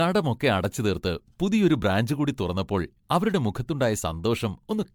കടമൊക്കെ അടച്ചുതീർത്ത് പുതിയൊരു ബ്രാഞ്ച് കൂടി തുറന്നപ്പോൾ അവരുടെ മുഖത്തുണ്ടായ സന്തോഷം ഒന്ന്